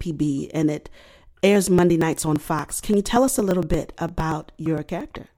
APB and it airs Monday nights on Fox. Can you tell us a little bit about your character?